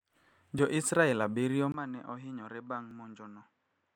Jo Israel abiriyo mane ohinyore bang` monjo no